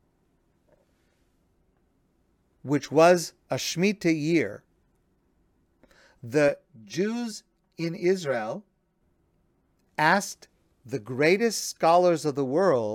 which was a Shemitah year, the Jews in Israel asked the greatest scholars of the world